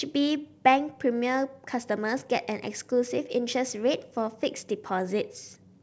B Bank Premier customers get an exclusive interest rate for fixed deposits